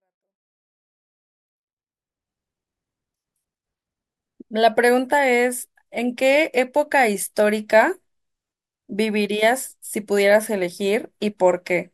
rato. La pregunta es, ¿en qué época histórica vivirías si pudieras elegir y por qué?